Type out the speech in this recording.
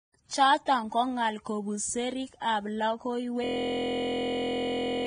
Chotok ko ngal kobun sirik ab lokoiwek